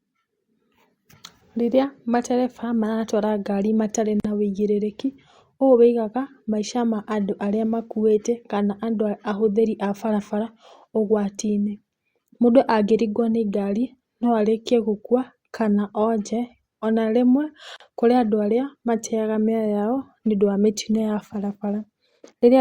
Rĩrĩa matereba maratwara ngari matarĩ na wĩigĩrĩrĩki, ũũ wĩigaga maisha ma andũ arĩa makuĩte kana andũ, ahũthĩri a barabara ũgwati-inĩ. Mũndũ angĩringwo nĩ ngari no arĩkie gũkua, kana onje ona rĩmwe kũrĩ andũ arĩa mateaga mĩoyo yao nĩũndũ wa mĩtino ya barabara. Rĩrĩa